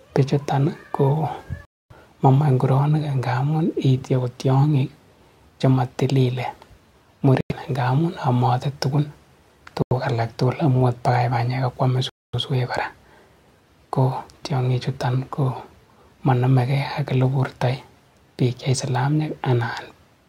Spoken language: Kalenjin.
bichuton koo momoe nguronik ngamu iiti kotiong'ik chemotililen muren ngamun amote tukuk alak tugul amot pakai banyek akwome suswek kora ko tiong'ichuto komonomeka ak eleburtoi beek che isilamiek anan